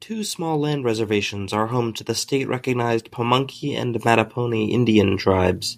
Two small land reservations are home to the state-recognized Pamunkey and Mattaponi Indian tribes.